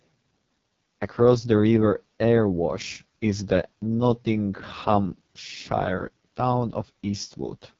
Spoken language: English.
Across the River Erewash is the Nottinghamshire town of Eastwood.